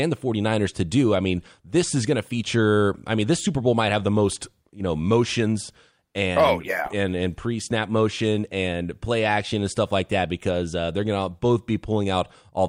and the 49ers to do. I mean, this is going to feature, I mean, this Super Bowl might have the most, you know, motions and oh, yeah. and and pre snap motion and play action and stuff like that because uh, they're gonna both be pulling out all